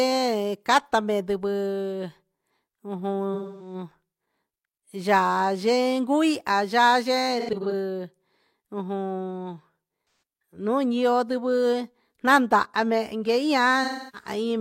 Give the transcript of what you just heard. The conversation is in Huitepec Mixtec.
ndiyee katame nduvo'o ujun, yayee nguii ha ya yeen ndungu ujun nuu nundio ndungu nandaime que hí ihá ndaime